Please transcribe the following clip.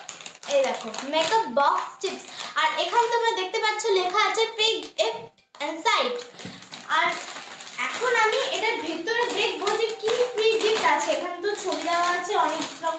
এই দেখো makeup box chips আর এখানে তোমরা দেখতে পাচ্ছ লেখা আছে পিগ